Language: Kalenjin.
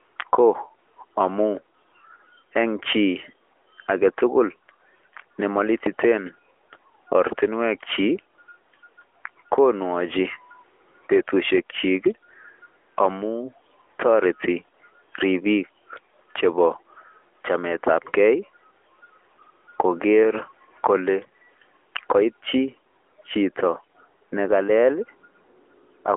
ko amun en chi agetugul chemalititenboratinwek chik konwachi betushek chik amun tareti ribik Che chamet ab gei Koger Kole kaitui Chito nekalel